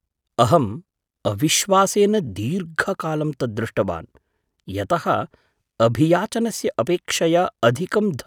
अहं अविश्वासेन दीर्घकालं तत् दृष्टवान्, यतः अभियाचनस्य अपेक्षया अधिकं